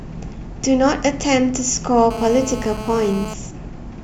do not attempt to score political points